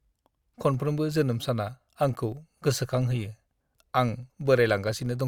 खनफ्रोमबो जोनोम साना आंखौ गोसोखांहोयो आं बोराइलांगासिनो